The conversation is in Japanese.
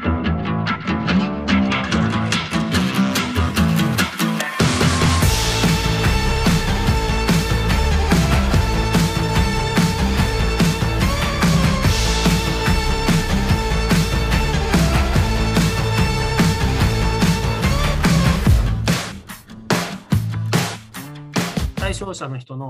者の人の